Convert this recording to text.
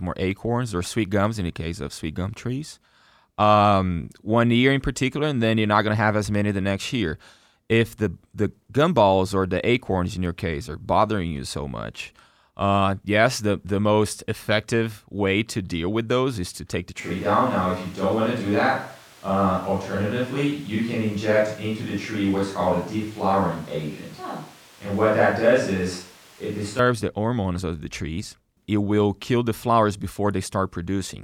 more acorns or sweet gums in the case of sweet gum trees. Um, one year in particular, and then you're not going to have as many the next year. If the the gumballs or the acorns in your case are bothering you so much, uh, yes, the, the most effective way to deal with those is to take the tree down. Now, if you don't want to do that, uh, alternatively, you can inject into the tree what's called a deflowering agent. Oh. And what that does is it disturbs the hormones of the trees. It will kill the flowers before they start producing.